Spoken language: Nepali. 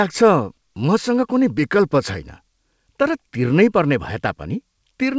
लाग्छ मसँग कुनै विकल्प छैन। तर तिर्नैपर्ने भएता पनि तिर्न